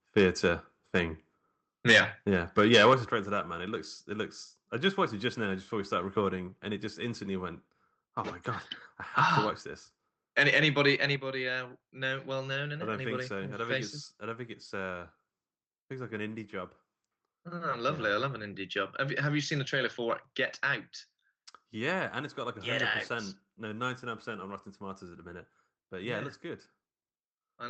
theater thing. Yeah, yeah, but yeah, watch the trailer for that man? It looks it looks. I just watched it just now, just before we started recording, and it just instantly went, "Oh my god, I have to watch this." Any anybody anybody uh, know well known in it? I don't anybody think so. I don't faces? think it's I don't think it's uh, Looks like an indie job. Oh, lovely. Yeah. I love an indie job. Have you, have you seen the trailer for Get Out? Yeah, and it's got like a hundred percent, no, ninety nine percent on Rotten Tomatoes at the minute. But yeah, yeah. it looks good. I